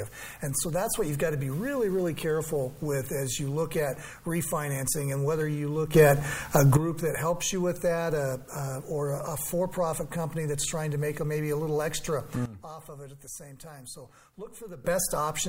And so that's what you've got to be really really careful with as you look at refinancing and whether you look at a group that helps you with that uh, uh, or a, a for-profit company that's trying to make a, maybe a little extra mm. off of it at the same time. So so look for the best options